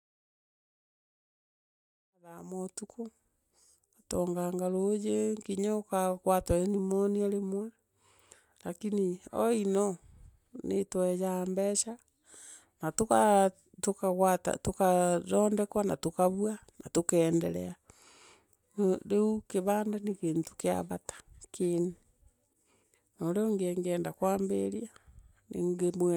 bwa gutonganga ruuji kinya mathaa mootuku utonganga ruuji, kinya rimwe ukagwatwa ni pneumonia rimwe vakini all in all niitwega mbeca, na tuga tukagwata tukathwoondekwa na tukabua, na tookeondelea. Rio kibnda ni ginto kia bata kini, noongi urea ungienda kwambiria ninginwira